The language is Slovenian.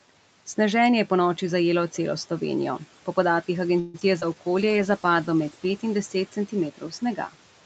Sneženje je ponoči zajelo celo Slovenijo, po podatkih Agencije za okolje je zapadlo med pet in deset centimetrov snega.